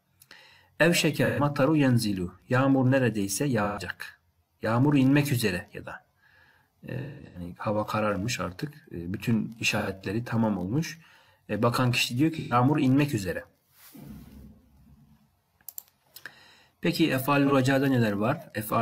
Evşekel mataru yenzilu. Yağmur neredeyse yağacak. Yağmur inmek üzere ya da. E, yani hava kararmış artık. E, bütün işaretleri tamam olmuş. E, bakan kişi diyor yağmur inmek üzere. Peki efal racada neler var? Efal